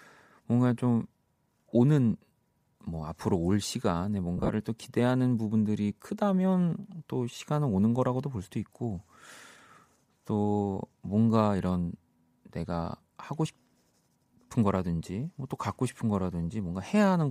뭔가 좀 오는 뭐 앞으로 올 시간에 뭔가를 또 기대하는 부분들이 크다면 또 시간은 오는 거라고도 볼 수도 있고 또 뭔가 이런 내가 하고 싶은 거라든지 뭐또 갖고 싶은 거라든지 뭔가 해야 하는